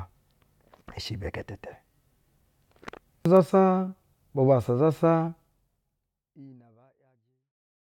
i shɛ ibɛ gɛtɛtɛ. Nzasa, bubassa zasa iyi nɛ baa ‘yajɛ